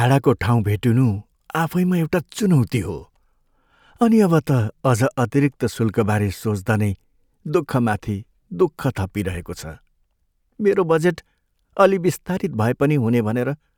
भाडाको ठाउँ भेटिनु आफैमा एउटा चुनौती हो, अनि अब त अझ अतिरिक्त शुल्कबारे सोच्दा नै दुःखमाथि दुःख थपिइरहेको छ। मेरो बजेट अलि बिस्तारित भए पनि हुने भनेर